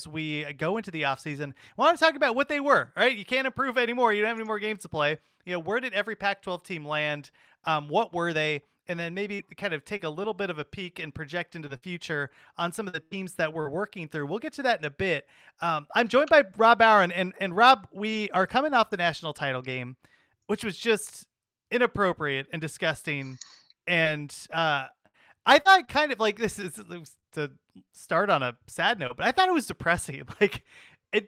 we go into the offseason. I want to talk about what they were, right? You can't improve anymore. You don't have any more games to play. You know, where did every Pac 12 team land? Um, what were they? and then maybe kind of take a little bit of a peek and project into the future on some of the teams that we're working through. We'll get to that in a bit. Um, I'm joined by Rob Aaron, and and Rob, we are coming off the national title game, which was just inappropriate and disgusting, and uh, I thought kind of like this is to start on a sad note, but I thought it was depressing. Like it,